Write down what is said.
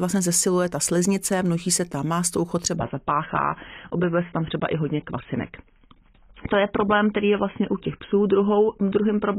vlastně zesiluje ta sliznice, množí se tam mástoucho, třeba zapáchá, objevuje se tam třeba i hodně kvasinek. To je problém, který je vlastně u těch psů. Druhou, druhým